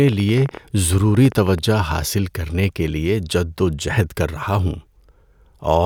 لیے ضروری توجہ حاصل کرنے کے لیے جدوجہد کر رہا ہوں، اور